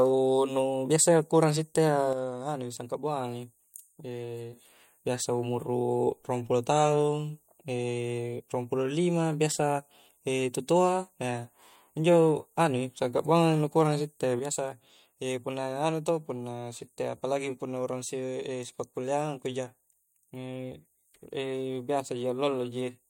nu biasayya ku urang sitte ia anui sangkak buangang i, biasa umuru, ruampulo taung, ruang pulo lima biasa tu toa injo anui sangkak buangang i nu ku urang a sitte biasa punna anu toh sittea, apalagi punna urang si sipakkuliangku ja biasa ji allo-alloji